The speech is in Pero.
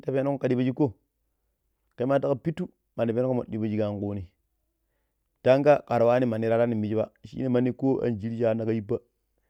ka dibashiko, kama tan pittu mani penniko mommo dibashik ankuni. Tanga kari wani manai ta arani misiba shine manni ko anjiri shi wanna ka yippa